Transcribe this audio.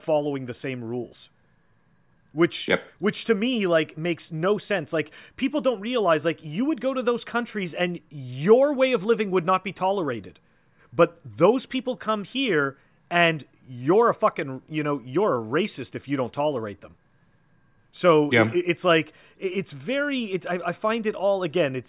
following the same rules which yep. which to me like makes no sense like people don't realize like you would go to those countries and your way of living would not be tolerated but those people come here and you're a fucking you know you're a racist if you don't tolerate them so yeah. it, it's like it's very it's I, I find it all again it's